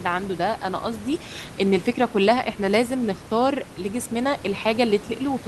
عنده ده انا قصدي ان الفكرة كلها احنا لازم نختار لجسمنا الحاجة اللي تليق له